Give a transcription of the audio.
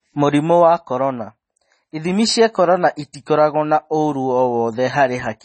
Mũrimũ wa Korona: Ithimi cia Korona itikoragwo na ũũru o-wothe harĩ